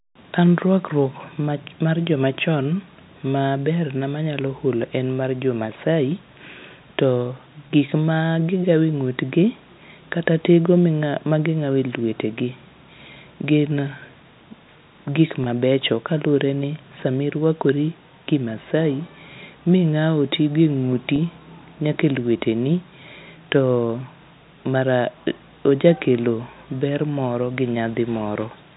An rwakruok mar jomachon maberna manyalo hulo en mar Jomaasai, to gik magigawo e ng'utgi kata tigo maging'awo e lwetegi. Gin gik mabecho kalure ni sami rwakori kimaasai ming'awo tigo e ng'uti nyaka e lweteni, to ojakelo ber moro gi nyadhi moro.